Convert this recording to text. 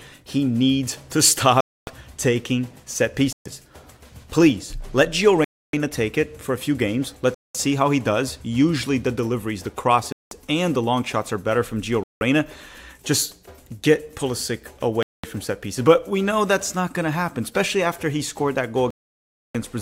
He needs to stop taking set pieces. Please let Gio Reyna take it for a few games. Let's see how he does. Usually the deliveries, the crosses, and the long shots are better from Gio Reyna. Just get Pulisic away from set pieces. But we know that's not going to happen, especially after he scored that goal against